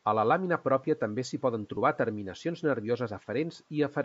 A la làmina pròpia també s'hi poden trobar terminacions nervioses aferents i